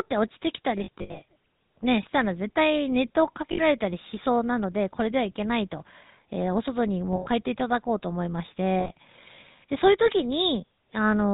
って落ちてきたりしてねしたら絶対熱湯かけられたりしそうなのでこれではいけないとえー、お外にも帰っていただこうと思いまして、で、そういう時に、あ